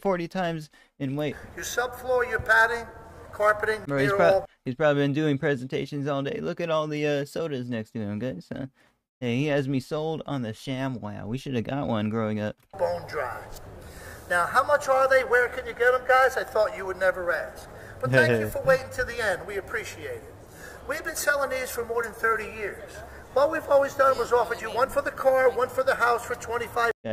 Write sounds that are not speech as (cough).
40 times in weight. Your subfloor, your padding, carpeting. Bro, he's, pro he's, probably been doing presentations all day. Look at all the uh, sodas next to him, guys. Uh, hey, he has me sold on the sham. Wow, we should have got one growing up. Bone dry. Now, how much are they? Where can you get them, guys? I thought you would never ask. But thank you (laughs) for waiting to the end. We appreciate it. We've been selling these for more than 30 years. What we've always done was offered you one for the car, one for the house for 25